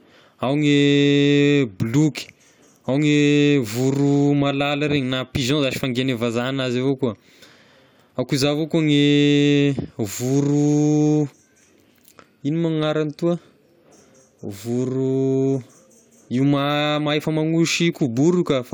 ao gne boloky, ao gne voromalala regny na pigeon zashy fangian'ny vazaha azy avao koa, ao koa za ao avao koa ny voro igno ny agnarany toa voro io ma- mahay fa magnao sioka bory io ka fa